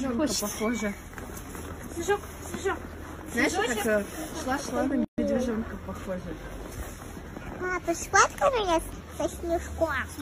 Хочется. похоже. Снежок, снежок. Знаешь, как шла-шла э, на медвежонка похоже. А, ты сладко меня со снежком?